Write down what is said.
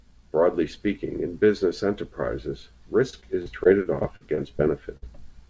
Broadly speaking, in business enterprises, risk is traded off against benefit.